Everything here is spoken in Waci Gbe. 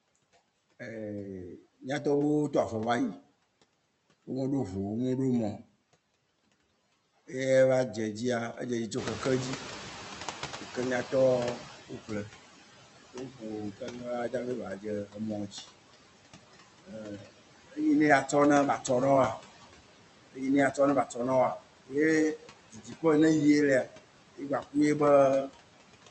mía tɔgbuiwó woe to afɔ vayi. Wó me ɖo ʋu oo, wó me ɖo emɔ oo, eye edze edzia, edze edzi tso keke dzi. Keke mía tɔwo wó ple, wó ku kaka kaka tsaƒe eva dze emɔ dzi. eyi ne a tsɔ na batsɔ na wòa, eyi ne atsɔ ne batsɔ na wòa, ye dzidzi ƒe yine yi elea, ye kpaku yebe